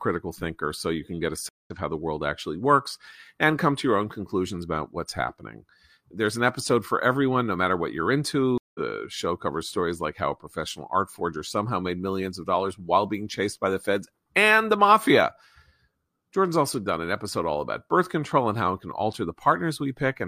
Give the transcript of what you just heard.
critical thinker, so you can get a sense of how the world actually works and come to your own conclusions about what's happening. There's an episode for everyone, no matter what you're into. The show covers stories like how a professional art forger somehow made millions of dollars while being chased by the feds and the mafia. Jordan's also done an episode all about birth control and how it can alter the partners we pick and